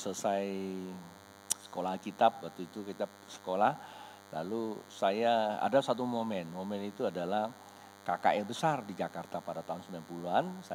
selesai sekolah kitab waktu itu kita sekolah Lalu saya ada satu momen, momen itu adalah kakak besar di Jakarta pada tahun 90-an,